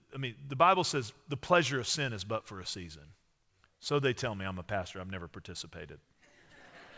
I mean, the Bible says the pleasure of sin is but for a season. So they tell me I'm a pastor, I've never participated.